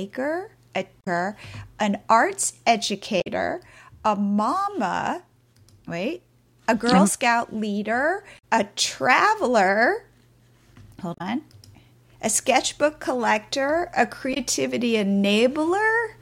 maker, a drinker, an arts educator, a mama, wait, a Girl Scout leader, a traveler, hold on, a sketchbook collector, a creativity enabler.